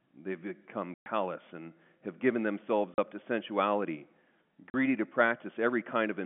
they've become callous and have given themselves up to sensuality, greedy to practice every kind of